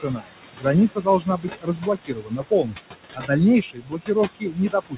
завершена. Граница должна быть разблокирована полностью, а дальнейшие блокировки не допущены,